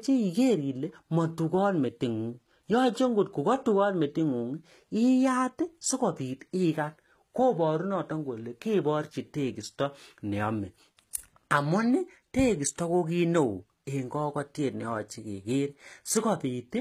kirashit